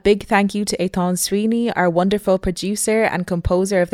big thank you to Ethan Sweeney, our wonderful producer and composer of the